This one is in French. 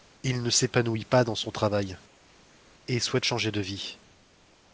Il ne s’épanouit pas dans son travail et souhaite changer de vie.